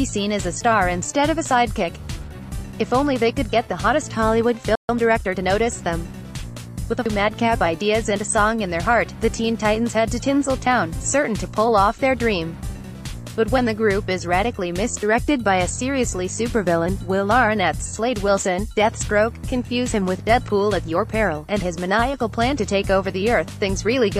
seen as a star instead of a sidekick. If only they could get the hottest Hollywood film director to notice them. With a few madcap ideas and a song in their heart, the Teen Titans head to Tinseltown, certain to pull off their dream. But when the group is radically misdirected by a seriously supervillain, Will Arnett's Slade Wilson, Deathstroke, confuse him with Deadpool at your peril, and his maniacal plan to take over the Earth, things really